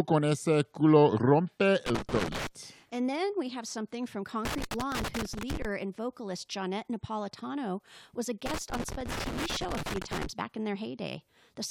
con ese culo rompe el toilet." And then we have something from Concrete Blonde, whose leader and vocalist Johnette Napolitano was a guest on Spud's TV show a few times back in their heyday. The